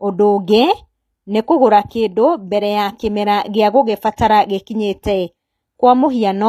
Ũndũ ũngĩ nĩ kũgũra kĩndũ mbere ya kĩmera gĩa gũgĩbatara gĩkinyĩte. Kwa mũhiano,